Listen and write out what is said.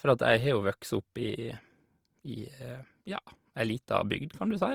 For at jeg har jo vokst opp i i, ja, ei lita bygd, kan du si, da.